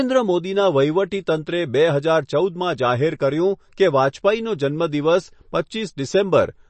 નરેન્દ્ર મોદીના વહીવટીતંત્રે બે હજાર ચૌદમાં જાહેર કર્યું કે વાજપેયીનો જન્મદિવસ, પચીસ ડિસેમ્બર,